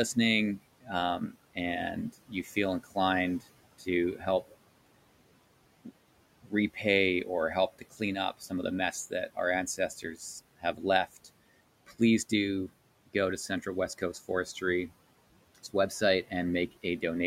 listening um, and you feel inclined to help repay or help to clean up some of the mess that our ancestors have left, please do go to Central West Coast Forestry's website and make a